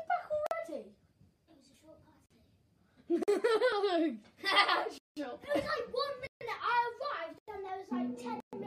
sure. It was like one minute. I arrived and there was like ten